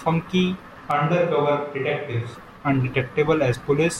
"funky" undercover detectives: undetectable as police,